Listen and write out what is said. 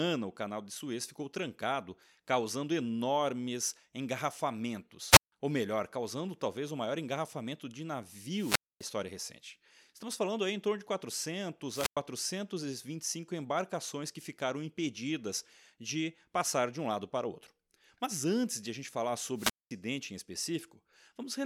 o canal de Suez ficou trancado, causando enormes engarrafamentos. Ou melhor, causando talvez o maior engarrafamento de navios história recente. Estamos falando aí em torno de 400 425 embarcações que ficaram impedidas de passar de um lado para o outro. Mas antes de a gente falar sobre incidente em específico, vamos